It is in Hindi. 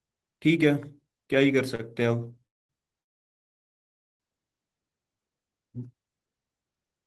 ठीक है क्या ही कर सकते हैं अब